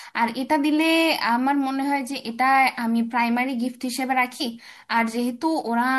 আর এটা দিলে আমার মনে হয় যে এটা আমি প্রাইমারি গিফট হিসেবে রাখি আর যেহেতু ওরা